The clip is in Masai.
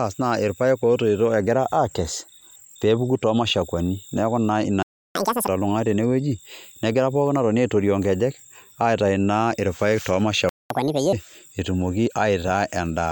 aas naa irpaek otoito egira aakes pee epuku too mashakwani. Neeku naa ina enkias naasita kulo tung'anak tene wueji negira pookin atoni aitorioo nkejek aitayu naa irpaek to mashawani peyie etumoki aitaa endaa